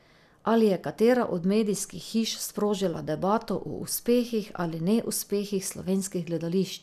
Ali je katera od medijskih hiš sprožila debato o uspehih ali neuspehih slovenskih gledališč?